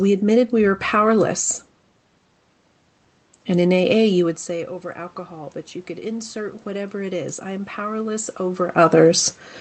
we admitted we were powerless. And in AA, you would say over alcohol, but you could insert whatever it is. I am powerless over others.